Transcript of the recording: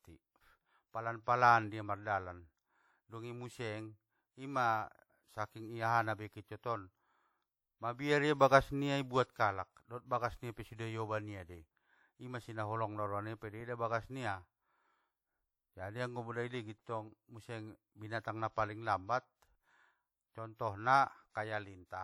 palan palan dia mardalan, dungi museng ima saking ahana bekicot on, mabiar ia bagas niai ibuat kalak, dot bagas nia pe sude ioban ia dei, ima sinaholongna roa nia paida ida bagas nia!, jadi anggo mula iligin tong museng, binatang na paling lambat contohna kayak lintah,